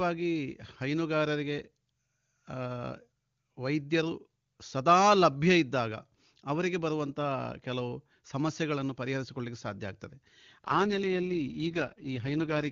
ಮುಖ್ಯವಾಗಿ ಹೈನುಗಾರರಿಗೆ ವೈದ್ಯರು ಸದಾ ಲಭ್ಯ ಇದ್ದಾಗ ಅವರಿಗೆ ಬರುವಂಥ ಕೆಲವು ಸಮಸ್ಯೆಗಳನ್ನು ಪರಿಹರಿಸಿಕೊಳ್ಳಿಕ್ಕೆ ಸಾಧ್ಯ ಆಗ್ತದೆ ಆ ನೆಲೆಯಲ್ಲಿ ಈಗ ಈ ಹೈನುಗಾರಿಕೆಯ